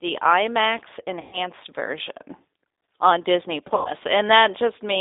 the IMAX enhanced version on Disney Plus, and that just